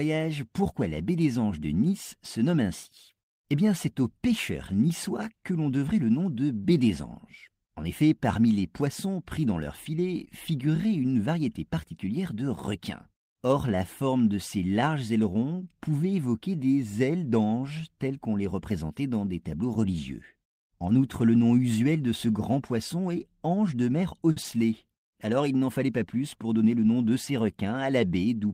Voyage, pourquoi la baie des anges de Nice se nomme ainsi Eh bien c'est aux pêcheurs niçois que l'on devrait le nom de baie des anges. En effet, parmi les poissons pris dans leur filet, figurait une variété particulière de requins. Or, la forme de ces larges ailerons pouvait évoquer des ailes d'anges telles qu'on les représentait dans des tableaux religieux. En outre, le nom usuel de ce grand poisson est ange de mer oslé. Alors il n'en fallait pas plus pour donner le nom de ces requins à la baie d'où